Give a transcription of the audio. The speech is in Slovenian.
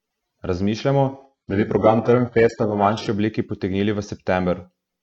Razmišljamo, da bi program Trnfesta v manjši obliki potegnili v september.